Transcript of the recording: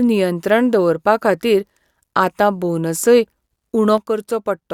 नियंत्रण दवरपाखातीर आतां बोनसय उणो करचो पडटलो